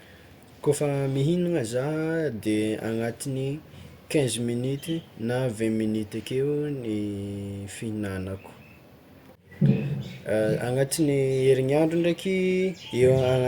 Kôfa mihignagna zah de agnatin'ny quinze minutes na vingt minute akeo ny fihinanako, agnatin'ny herigniandro ndraiky, eo